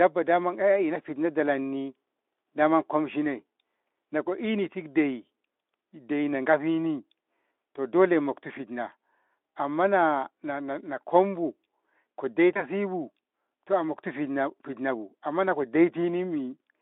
dabba daman ai a ina dalanni dama komshine nako e'nitid dayi, dayina ngafinni to dole muktu fitna amma na na na kombu ko de'ita sibu to a mkktu fitna- fitnabu amma nako de'itinimi